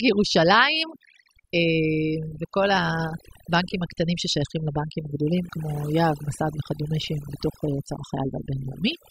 ירושלים, אה, וכל הבנקים הקטנים ששייכים לבנקים הגדולים, כמו יהב, מסד וכדומה, שהם בתוך אה, אוצר החייל והבינלאומי.